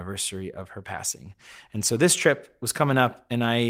anniversary of her passing. And so this trip was coming up, and I